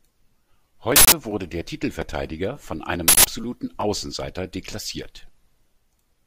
Heute wurde der Titelverteidiger von einem absoluten Außenseiter deklassiert.